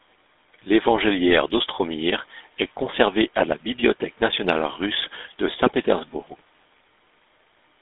L'évangéliaire d'Ostromir est conservé à la Bibliothèque nationale russe de Saint-Pétersbourg.